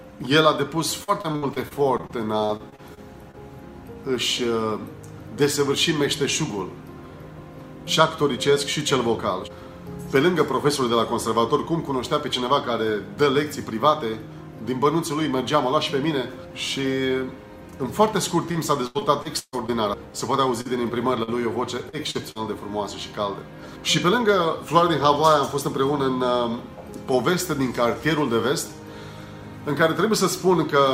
el a depus foarte mult efort în a își uh, desăvârși meșteșugul și actoricesc și cel vocal pe lângă profesorul de la conservator, cum cunoștea pe cineva care dă lecții private, din bănuțul lui mergeam, a luat și pe mine și în foarte scurt timp s-a dezvoltat extraordinar. Se poate auzi din imprimările lui o voce excepțional de frumoasă și caldă. Și pe lângă Floare din Hawaii am fost împreună în uh, poveste din cartierul de vest, în care trebuie să spun că